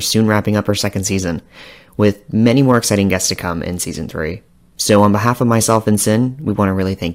soon wrapping up our second season, with many more exciting guests to come in season 3. So, on behalf of myself and Sin, we want to really thank